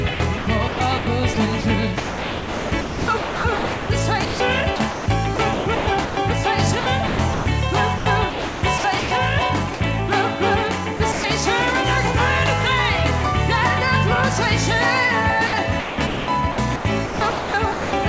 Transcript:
for other strangers.